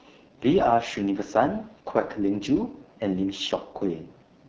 B R Sreenivasan Kwek Leng Joo and Lim Seok Hui